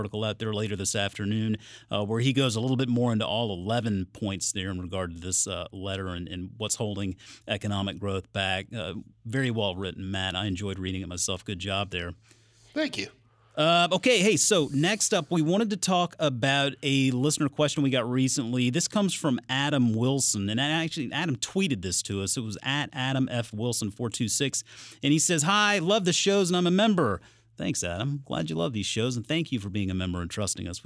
article out there later this afternoon uh, where he goes a little bit more into all 11 points there in regard to this uh, letter and, and, what's holding economic growth back. Uh, very well written, Matt. I enjoyed reading it myself. Good job there. Thank you. Uh, okay, hey, so next up, we wanted to talk about a listener question we got recently. This comes from Adam Wilson, and actually, Adam tweeted this to us. It was at Adam F. Wilson 426, and he says, Hi, love the shows, and I'm a member. Thanks, Adam. Glad you love these shows, and thank you for being a member and trusting us